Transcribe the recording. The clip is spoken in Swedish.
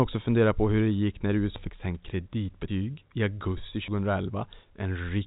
också fundera på hur det gick när USA fick sänkt kreditbetyg i augusti 2011. En riktig